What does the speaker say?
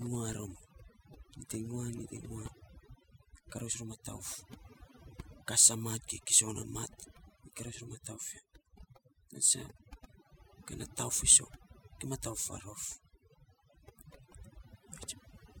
nua rom karous rom a tauf kas amat ge kiso na mat nyi karous rom ma tauf ya tau sa kana tauf fisok. Ki ma tauf fa rof.